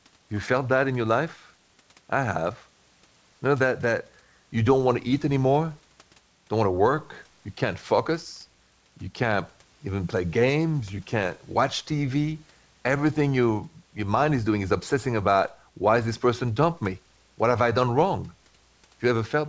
You felt that in your life? I have. You know, that, that you don't want to eat anymore, don't want to work, you can't focus, you can't even play games, you can't watch TV. Everything you, your mind is doing is obsessing about why has this person dumped me? What have I done wrong? Have you ever felt